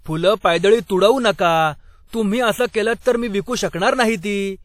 फुलं पायदळी तुडवू नका! तुम्ही असं केलंत तर मी विकू शकणार नाही ती!